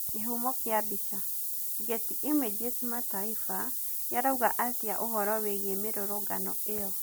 Kihumo kia bica, Getty Images Mataifa yarauga atia ũhuro wigie mirũrũngano iyo?